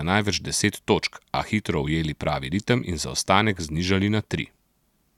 največ deset točk, a hitro ujeli pravi ritem in zaostanek znižali na tri.